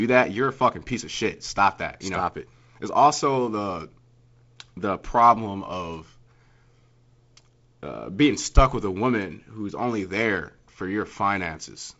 that, you're a fucking piece of shit. Stop that. You Stop know? it. There's also the the problem of uh, being stuck with a woman who's only there for your finances.